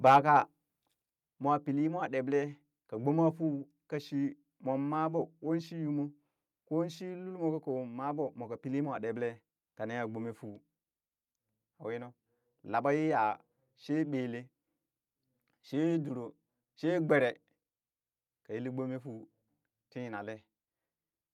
baka moo pili moo ɗeɓlee ka gbomaa fuu ka mom ma ɓo ko shii yuu moon ko shi lul kakoo ma boo moka pili mwa ɗeɓlee ka neha gbome fuu a winuu laɓa yee yaa, shee ɓelee, shee duro, she gbere, ka yilli gbome fuu tii yinale